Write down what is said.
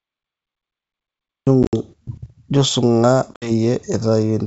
nchushungaa peyie eitayu